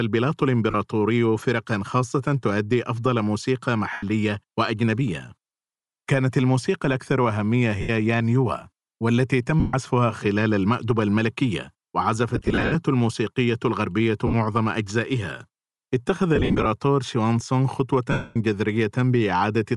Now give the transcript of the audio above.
البلاط الإمبراطوري فرقا خاصة تؤدي أفضل موسيقى محلية وأجنبية كانت الموسيقى الأكثر أهمية هي يان يوا والتي تم عزفها خلال المأدبة الملكية وعزفت الآلات الموسيقية الغربية معظم أجزائها اتخذ الإمبراطور شوانسون خطوة جذرية بإعادة